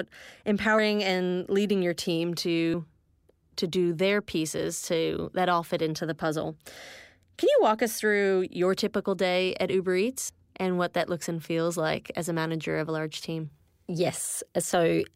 empowering and leading your team to to do their pieces to that all fit into the puzzle. Can you walk us through your typical day at Uber Eats and what that looks and feels like as a manager of a large team? Yes. So